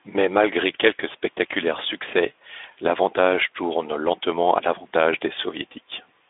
Mais malgré quelques spectaculaires succès, l'avantage tourne lentement à l'avantage des Soviétiques.